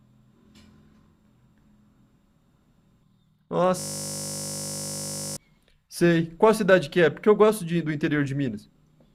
Nossa, Sei. Qual cidade que é? Porque eu gosto de, do interior de Minas.